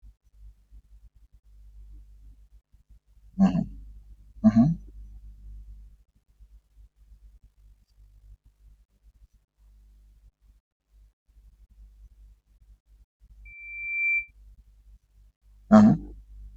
ajá, ajá, ajá,